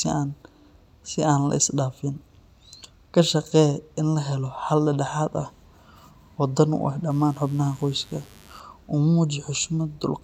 si aan la isdhaafin. Ka shaqee in la helo xal dhex dhexaad ah oo dan u ah dhammaan xubnaha qoyska. U muuji xushmad,